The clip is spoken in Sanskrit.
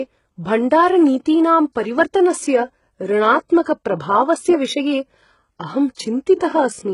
भण्डारनीतीनां परिवर्तनस्य ऋणात्मकप्रभावस्य विषये अहं चिन्तितः अस्मि।